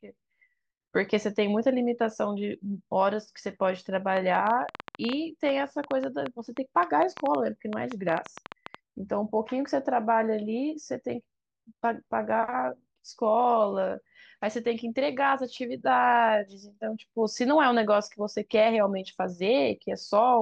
que Porque você tem muita limitação de horas que você pode trabalhar e tem essa coisa da você tem que pagar a escola, né? Porque não é de graça. Então, um pouquinho que você trabalha ali, você tem que pa- pagar escola, aí você tem que entregar as atividades. Então, tipo, se não é um negócio que você quer realmente fazer, que é só